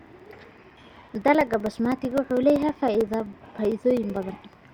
Dalagga Basmati wuxuu leeyahay faa'iidooyin badan.